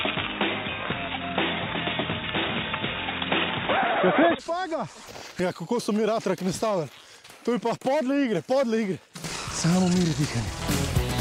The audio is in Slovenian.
Ja, kaj je špaga? Ja, kako so mi ratrak nastavili? To je pa podle igre, podle igre. Samo mir dihanje.